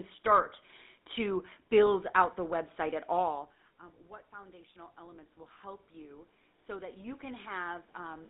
start to build out the website at all, um, what foundational elements will help you so that you can have um,